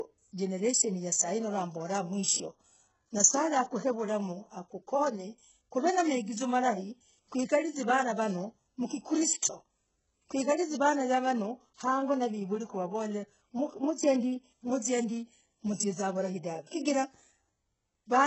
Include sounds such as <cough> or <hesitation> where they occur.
<hesitation> jenereshen. yasai nomborah mwisho nye'sa. <hesitation> akwe. vulamm. akukony <hesitation> akukind. <hesitation> kuvenahiginzo malahi kukaliz <hesitation> vanaaa, vanooh kukristo, kwikariz <hesitation> vanaa vanoh. mziandiii, mziza vulahi dahv <hesitation> chigirah. vanaa,